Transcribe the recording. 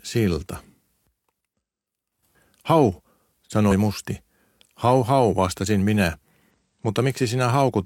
silta. Hau, sanoi musti. Hau, hau, vastasin minä. Mutta miksi sinä haukut